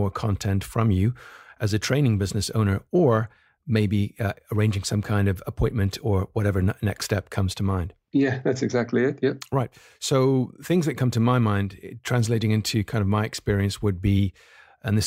more content from you as a training business owner or maybe uh, arranging some kind of appointment or whatever n- next step comes to mind yeah that's exactly it yeah right so things that come to my mind eh, translating into kind of my experience would be and this